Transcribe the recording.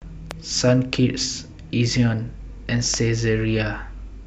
Sunkist Ezion and Saizeriya